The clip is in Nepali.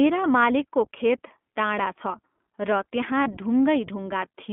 मेरा मालिकको खेत टाढा छ, र त्यहाँ ढुङ्गैढुङ्गा